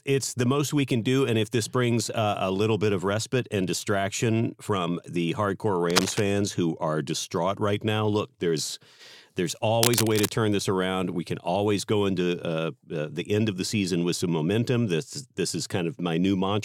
it's the most we can do, and if this brings uh, a little bit of respite and distraction from the hardcore Rams fans who are distraught right now, look, there's there's always a way to turn this around. We can always go into uh, uh, the end of the season with some momentum. This this is kind of my new mantra